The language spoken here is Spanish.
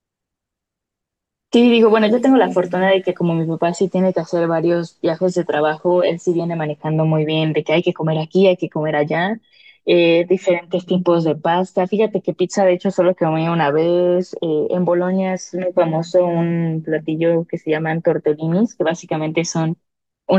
Sí, digo, bueno, yo tengo la fortuna de que como mi papá sí tiene que hacer varios viajes de trabajo, él sí viene manejando muy bien de que hay que comer aquí, hay que comer allá, eh, diferentes tipos de pasta. Fíjate que pizza, de hecho, solo comí una vez. Eh, en Bolonia es muy famoso un platillo que se llaman tortellinis, que básicamente son